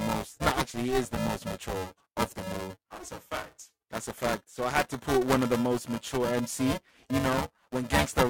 most no actually he is the most mature of them all. Oh, that's a fact. That's a fact. So I had to put one of the most mature MC. You know when gangster